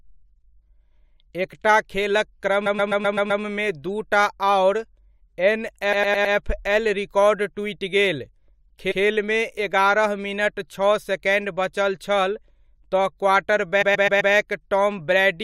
एकटा खेलक क्रममे दूटा आओर एनएफएल रिकॉर्ड टूटि गेल, खेलमे एगारह मिनट छओ सेकण्ड बचल छल तऽ क्वार्टरबैक टॉम ब्रैडी